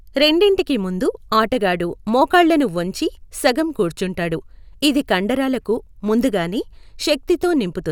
రెండింటికీ ముందు ఆటగాడు మోకాళ్ళను వంచి సగం కూర్చుంటాడు, ఇది కండరాలకు ముందుగానే శక్తీ తో నింపుతుంది